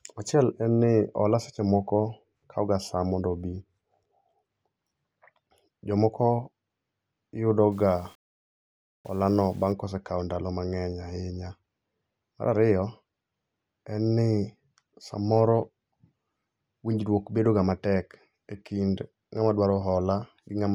Achiel en ni hola seche moko kawo ga sa mondo obi. Jomoko yudoga holano bang' kosekawo ndalo mang'eny ahinya. Mar ariyo, en ni samoro winjruok bedoga matek e kind ng'ama dwaro hola gi ng'ama